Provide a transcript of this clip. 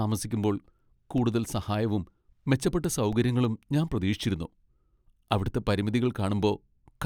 താമസിക്കുമ്പോൾ കൂടുതൽ സഹായവും, മെച്ചപ്പെട്ട സൗകര്യങ്ങളും ഞാൻ പ്രതീക്ഷിച്ചിരുന്നു, അവിടത്തെ പരിമിതികൾ കാണുമ്പോ